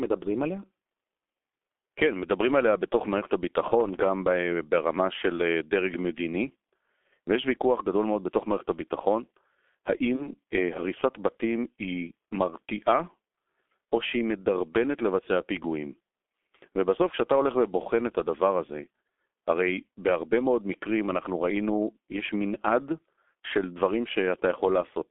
שמדברים עליה? כן, מדברים עליה בתוך מערכת הביטחון, גם ברמה של אה, דרג מדיני. ויש ויכוח גדול מאוד בתוך מערכת הביטחון, האם אה, הריסת בתים היא מרתיעה, או שהיא מדרבנת לבצע פיגועים. ובסוף כשאתה הולך ובוחן את הדבר הזה, הרי בהרבה מאוד מקרים אנחנו ראינו, יש מנעד של דברים שאתה יכול לעשות.